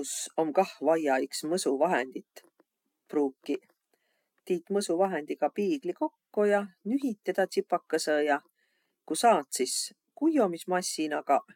om kah vajja iks mõsuvahendit pruukiq. Tiit mõsuvahendigaq piigli kokko ja nühit tedä tsipakõsõ ja. Ku saat, sis kuiomismassinagaq,